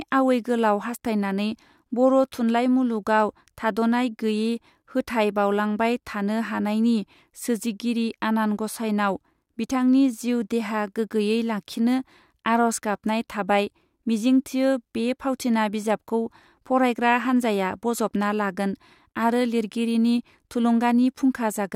आवै गोलाव हास्थायनानै बर थुनलाइ मुलुगाव थादनाय गैये होथाय बाउलांबाय थानो हानायनि सोजिगिरि आनान गसाइनाव बिथांनि जिउ देहा गोगोयै लाखिनो आरज गाबनाय थाबाय मिजिंथियो बे फावथिना बिजाबखौ फरायग्रा हान्जाया बजबना लागोन आरो लिरगिरिनि थुलुंगानि फुंखा जागोन.